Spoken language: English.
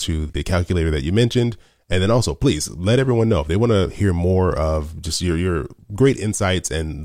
to the calculator that you mentioned. And then also, please let everyone know if they want to hear more of just your, your great insights and